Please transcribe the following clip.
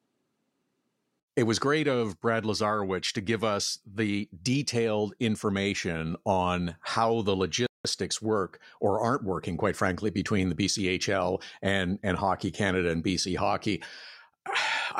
It was great of Brad Lazarowich to give us the detailed information on how the logistics work or aren't working, quite frankly, between the BCHL and, and Hockey Canada and BC Hockey.